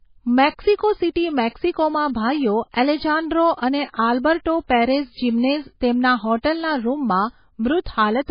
Mexico City, મેક્સિકોમાં ભાઈઓ Alejandro અને આલ્બર્ટો પેરેઝ જિમેનેઝ તેમના હોટલના રૂમમાં મૃત